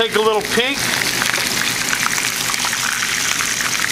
take a little peek.